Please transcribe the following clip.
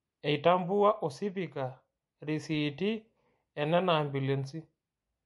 Eitambua osipika risiiti e nena ambiulensj